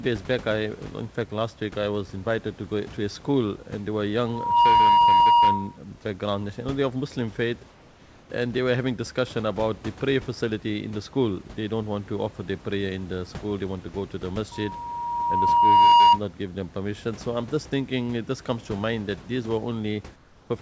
days back. I, in fact, last week I was invited to go to a school, and there were young children from different um, backgrounds, they of Muslim faith, and they were having discussion about the prayer facility in the school. They don't want to offer their prayer in the school. They want to go to the masjid, and the school does not give them permission. So I'm just thinking. This comes to mind that these were only